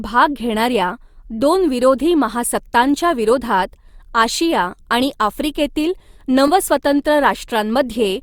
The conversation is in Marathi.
भाग घेणार्या दोन विरोधी महासत्तांच्या विरोधात आशिया आणि आफ्रिकेतील नवस्वतंत्र राष्ट्रांमध्ये